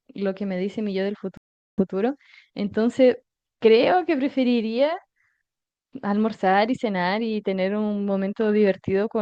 lo que me dice mi yo del futuro. Entonces creo que preferiría almorzar y cenar y tener un momento divertido